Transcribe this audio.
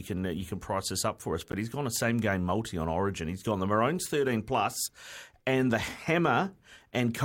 can uh, you can price this up for us, but he's gone a same game multi on Origin. He's gone the Maroons thirteen plus, and the Hammer and